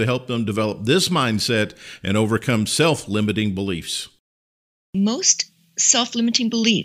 help them develop this mindset and overcome self limiting beliefs. Most self limiting beliefs